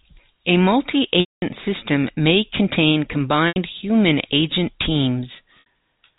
A multi-agent system may contain combined human-agent teams.